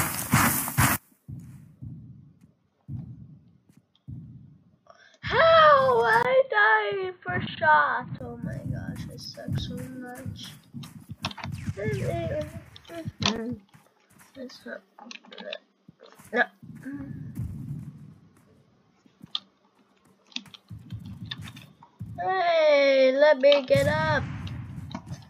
How I died for shot. Oh my gosh, I suck so much. That's not good. Hey, let me get up.